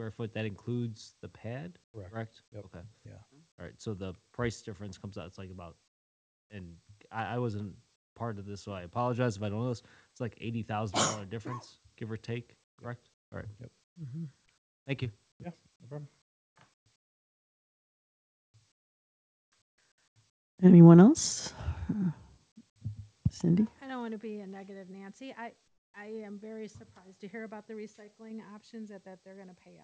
foot that includes the pad? Correct. Correct? Yep. Okay. Yeah. All right. So the price difference comes out. It's like about, and I, I wasn't part of this, so I apologize if I don't know this. It's like eighty thousand dollar difference, give or take. Correct. All right. Yep. Mm-hmm. Thank you. Yeah. No problem. Anyone else? Cindy? I don't want to be a negative Nancy. I, I am very surprised to hear about the recycling options and that they're going to pay